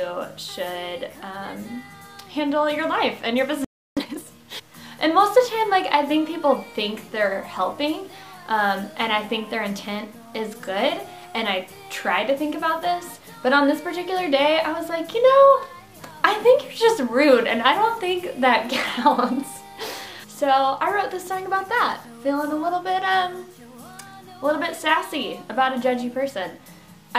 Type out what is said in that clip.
should um, handle your life and your business. and most of the time, like, I think people think they're helping, um, and I think their intent is good, and I tried to think about this, but on this particular day, I was like, you know, I think you're just rude, and I don't think that counts. so I wrote this song about that, feeling a little bit, um, a little bit sassy about a judgy person.